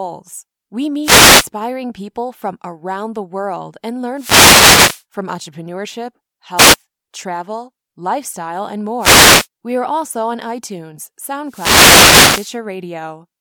goals. We meet inspiring people from around the world and learn from them, from entrepreneurship, health, travel, lifestyle, and more. We are also on iTunes, SoundCloud, and Stitcher Radio.